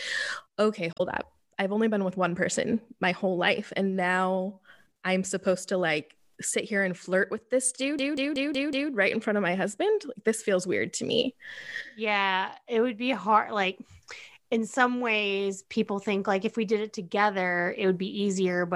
okay, hold up. I've only been with one person my whole life. And now I'm supposed to like sit here and flirt with this dude right in front of my husband. Like, this feels weird to me. Yeah, it would be hard. Like, in some ways, people think like if we did it together, it would be easier.